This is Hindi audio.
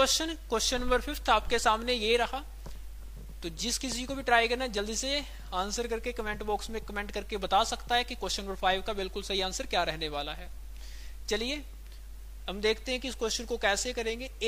क्वेश्चन क्वेश्चन नंबर फिफ्थ आपके सामने ये रहा तो जिस किसी को भी ट्राई करना जल्दी से आंसर करके कमेंट बॉक्स में कमेंट करके बता सकता है कि क्वेश्चन नंबर फाइव का बिल्कुल सही आंसर क्या रहने वाला है चलिए हम देखते हैं कि इस क्वेश्चन को कैसे करेंगे